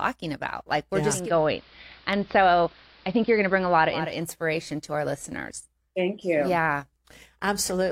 talking about like we're yeah. just getting going and so i think you're going to bring a lot of inspiration to our listeners thank you yeah absolutely